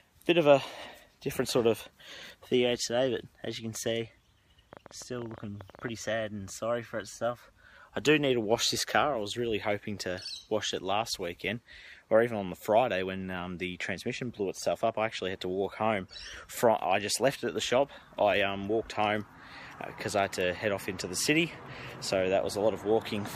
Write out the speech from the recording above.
bit of a different sort of video today, but as you can see, still looking pretty sad and sorry for itself. I do need to wash this car. I was really hoping to wash it last weekend, or even on the Friday when um, the transmission blew itself up. I actually had to walk home. From I just left it at the shop. I um, walked home because uh, I had to head off into the city. So that was a lot of walking for